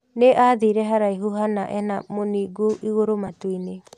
Nĩ aathire haraihu hana ena mũningũ igũrũ matuu-inĩ.